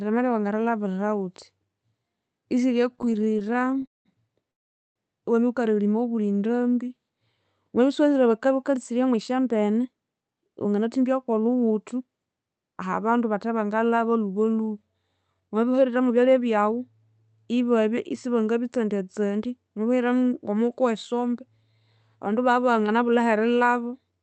Eririma lyawu wangarilhabirira wutya, isiryakwirira, iwabya wukarilima abuli ndambi, wamabya isiwanzire bakabya bakalisirya mwesyambene wanganathimbya kwolhughuthu ahabandu bathe bangalhaba lhubalhuba. Wamabya iwuherire mwebyalya byawu ibabya isibangabitsandyatsandya. Wamabya iwuheriremu ngomuhoko owesombe abandu ibabanganabulha aherilhaba